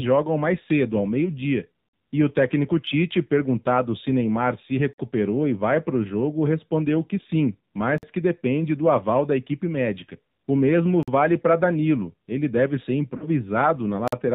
jogam mais cedo, ao meio-dia. E o técnico Tite, perguntado se Neymar se recuperou e vai para o jogo, respondeu que sim, mas que depende do aval da equipe médica. O mesmo vale para Danilo. Ele deve ser improvisado na lateral